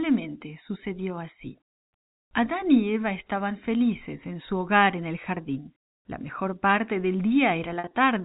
Probablemente sucedió así. Adán y Eva estaban felices en su hogar en el jardín. La mejor parte del día era la tarde,